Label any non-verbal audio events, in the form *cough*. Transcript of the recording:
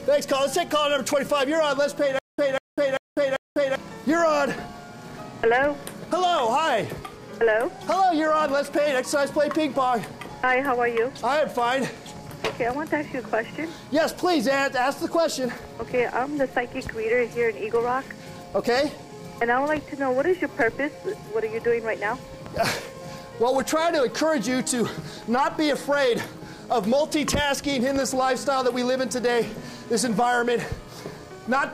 Thanks, caller. Let's take caller number 25. You're on. Let's pay an You're on. Hello. Hello. Hi. Hello. Hello. You're on. Let's pay an exercise. Play ping pong. Hi. How are you? I am fine. Okay, I want to ask you a question. Yes, please, Aunt, ask the question. Okay, I'm the psychic reader here in Eagle Rock. Okay. And I would like to know what is your purpose? What are you doing right now? *sighs* well, we're trying to encourage you to not be afraid of multitasking in this lifestyle that we live in today this environment. Not